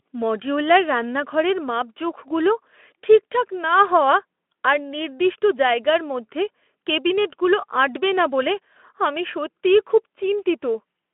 Modular রান্নাঘরের মাপজোখগুলো ঠিকঠাক না হওয়া আর নির্দিষ্ট জায়গার মধ্যে ক্যাবিনেটগুলো আঁটবে না বলে আমি সত্যিই খুব চিন্তিত।